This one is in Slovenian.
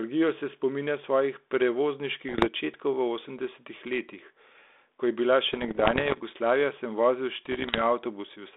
nostalgijo se spominja svojih prevozniških začetkov v osemdesetih letih: 'Ko je bila še nekdanja Jugoslavija, sem vozil s štirimi avtobusi,